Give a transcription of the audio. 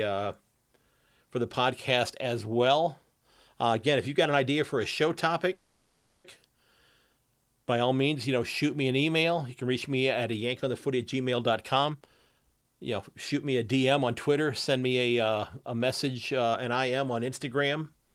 uh, for the podcast as well. Uh, again, if you've got an idea for a show topic, by all means, you know, shoot me an email. You can reach me at a footy at gmail.com. You know, shoot me a DM on Twitter, send me a, uh, a message, uh, an IM on Instagram